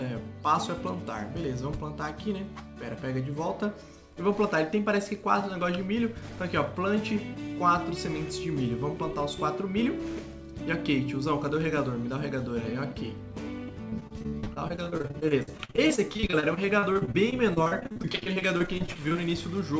é, passo é plantar. Beleza, vamos plantar aqui, né? Pera, pega de volta e vou plantar. Ele tem, parece que, quatro negócios de milho. Então aqui, ó, plante quatro sementes de milho. Vamos plantar os quatro milho. E ok, tiozão, cadê o regador? Me dá o regador aí, ok. Dá o regador, beleza. Esse aqui, galera, é um regador bem menor do que aquele regador que a gente viu no início do jogo.